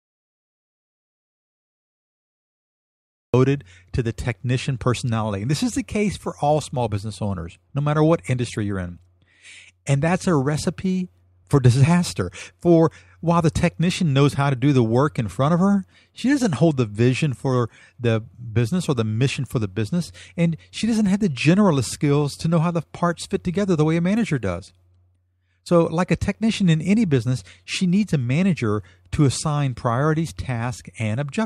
devoted to the technician personality. And this is the case for all small business owners, no matter what industry you're in. And that's a recipe for disaster. For while the technician knows how to do the work in front of her, she doesn't hold the vision for the business or the mission for the business, and she doesn't have the generalist skills to know how the parts fit together the way a manager does. So, like a technician in any business, she needs a manager to assign priorities, tasks, and